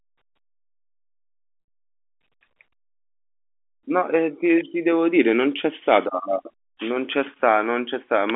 No, eh, ti, ti devo dire, non c'è stata, non c'è sta, non c'è sta, ma